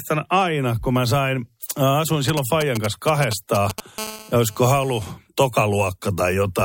aina, kun mä sain, äh, asuin silloin faijan kanssa kahdestaan, ja olisiko halu tokaluokka tai jotain.